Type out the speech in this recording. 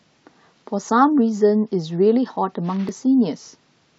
for some reason is really hot among the seniors